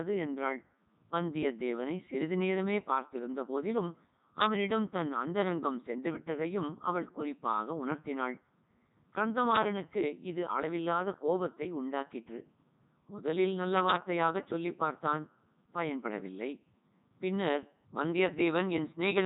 என்றாள் வந்தியத்தேவனை சிறிது நேரமே பார்த்திருந்த போதிலும் அவனிடம் தன் அந்தரங்கம் சென்றுவிட்டதையும் அவள் குறிப்பாக உணர்த்தினாள் கந்தமாறனுக்கு இது அளவில்லாத கோபத்தை உண்டாக்கிற்று முதலில் நல்ல வார்த்தையாகச் சொல்லி பார்த்தான் பயன்படவில்லை பின்னர் வந்தியத்தேவன் என் சிநேகிதன்